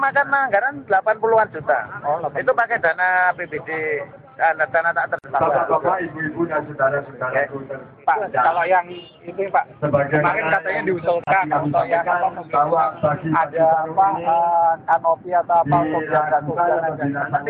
anggaran 80-an juta. Oh, Itu pakai dana PBD dana ah, dana tak terbatas. Bapak-bapak, ibu-ibu dan saudara-saudara okay. Pak, kalau yang itu Pak, Sebagai kemarin katanya diusulkan untuk yang bahwa bagi ada apa eh, kanopi atau apa dan Nanti